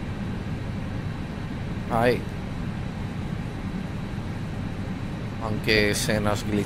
Ahí. Aunque se nos glitchea